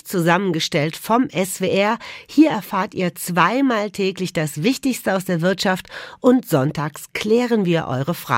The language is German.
zusammengestellt vom SWR. Hier erfahrt ihr zweimal täglich das Wichtigste aus der Wirtschaft und sonntags klären wir eure Fragen.